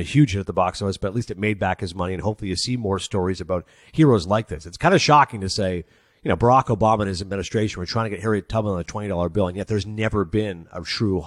a huge hit at the box office, but at least it made back his money. And hopefully you see more stories about heroes like this. It's kind of shocking to say, you know, Barack Obama and his administration were trying to get Harriet Tubman on a $20 bill, and yet there's never been a true